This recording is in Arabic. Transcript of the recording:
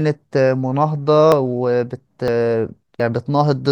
كانت مناهضة وبت يعني بتناهض